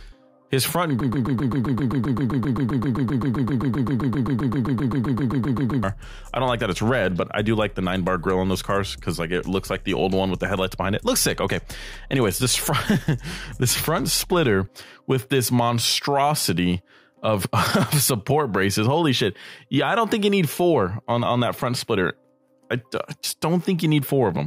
His front car. I don't like that it's red, but I do like the nine bar grill on those cars because like it looks like the old one with the headlights behind it. Looks sick. Okay. Anyways, this front this front splitter with this monstrosity of, of support braces. Holy shit! Yeah, I don't think you need four on on that front splitter. I just don't think you need four of them.